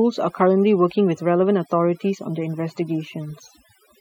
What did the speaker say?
are currently working with relevant authorities on their investigations